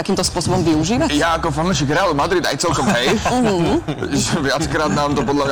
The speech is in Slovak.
takýmto spôsobom využívať? Ja ako fanúšik Realu Madrid aj celkom hej. Mhm. že viackrát nám to podľa